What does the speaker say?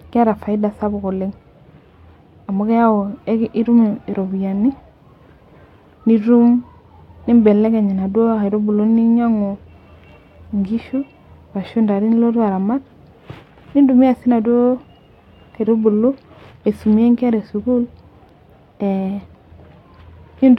faida sapuk oleng. Amu keyau itum iropiyiani, nitum nibelekeny inaduo aitubulu ninyang'u inkishu, ashu ntare nilotu aramat, nintumia si naduo kaitubulu aisumie nkera esukuul,